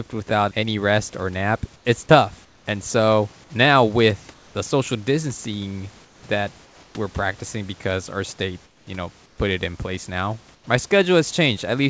without any rest or nap, it's tough. And so now with the social distancing that we're practicing because our state you know, put it in place now. My schedule has changed, at least